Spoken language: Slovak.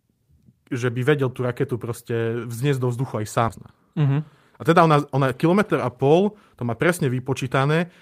že by vedel tú raketu proste vzniesť do vzduchu aj sám, prázdna. Mm-hmm. A teda ona, ona kilometr a pol, to má presne vypočítané,